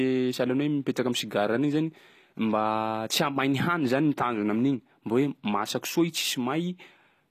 sachet sahalan'ny hoe mipetraka am'sigarany igny zany mba tsy hahamay gny hany zany ny tanjona amin'igny, mbô hoe masaky soa i tsisy may,